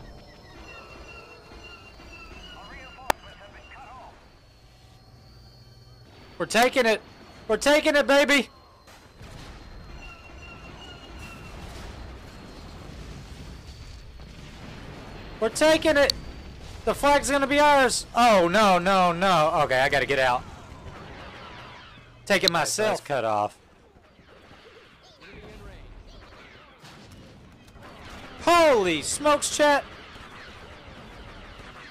We're taking it! We're taking it, baby! We're taking it! The flag's gonna be ours! Oh, no, no, no. Okay, I gotta get out. Take it myself. cut off. Holy smokes, chat!